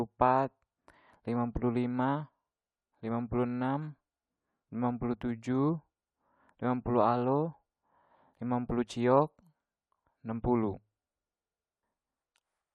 pat limampulu lima limampulu enem limampulu tuju limampulu alo limampulu ciok enempulu.